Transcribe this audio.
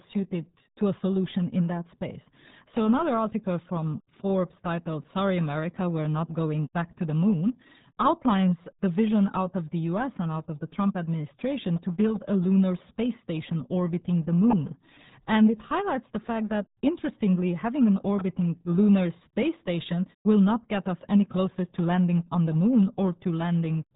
suited to a solution in that space. So, another article from Forbes titled Sorry, America, We're Not Going Back to the Moon outlines the vision out of the US and out of the Trump administration to build a lunar space station orbiting the moon. And it highlights the fact that, interestingly, having an orbiting lunar space station will not get us any closer to landing on the moon or to landing